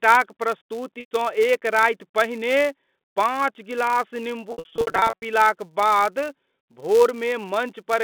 बेटाक प्रस्तुतिसँ एक राति पहिने पाँच गिलास निम्बू सोडा पीलाक बाद भोरमे मञ्च पर